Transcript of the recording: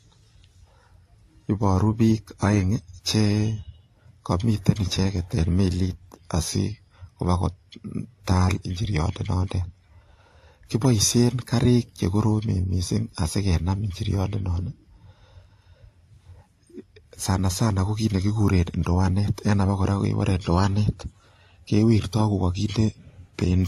iboru biik oeng chekomiten icheket en meliit asikobakotal inchiriondonotet, kiboishen karik chekoromen mising asikenam inchiriondonotet, sana sana ko kiit nekikuren indoanet, en abakora kekuren indoanet, kewirto kokokindee bendo